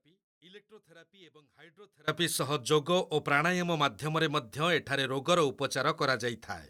Hydrotherapy ସହ ଯୋଗ ଓ ପ୍ରାଣାୟାମ ମାଧ୍ୟମରେ ମଧ୍ୟ ଏଠାରେ ରୋଗର ଉପଚାର କରାଯାଇଥାଏ।